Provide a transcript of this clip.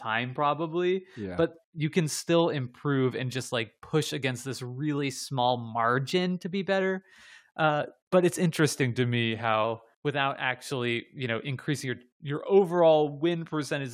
time probably yeah. but you can still improve and just like push against this really small margin to be better uh, but it's interesting to me how without actually you know increasing your your overall win percentage